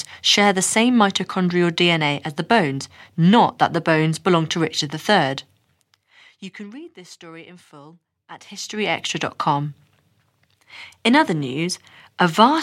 share the same mitochondrial DNA as the bones, not that the bones belong to Richard III. You can read this story in full at historyextra.com. In other news, a vast